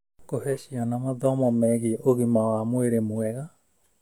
kũhe ciana mathomo megie ũgima wa mwĩrĩ mwega,